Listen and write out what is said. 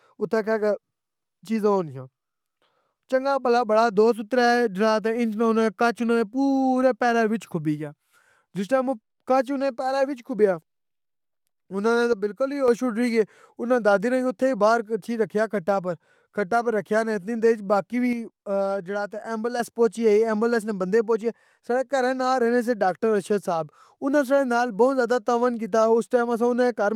اتھے کہ کے چیزاں ہونا نیاں۔ چنگا پلا بڑا دو سو ترے انج نا کچ اننا نے پورے! پیرا وچ کھبی گیا، جس ویلے کچ پیرا وچ کھبی گیا، اننا نے تے بلکل ای ہوش اڈری گئے۔ اننا دادی اپر باہر رکھیا کھٹ آ اپر۔ کھٹ اپر رکھیا نے، باقی وی جیڑا ایمبولینس پہنچی گئی۔ امبولینس نے بندے پہنچی گئے، ساڑے کھرا نال رہنے سے ڈاکٹر ارشد صاحب، اننا اس ٹائم ساڑے نال بہت تعاون کیتا، اس اننا نے کھر